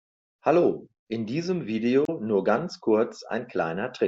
Hallo, in diesem Video nur ganz kurz ein kleiner